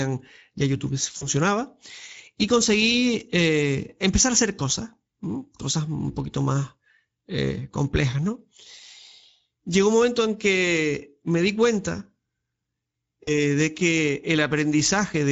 habían, ya YouTube funcionaba, y conseguí empezar a hacer cosas cosas un poquito más eh, complejas, Llegó un momento en que me di cuenta eh, de que el aprendizaje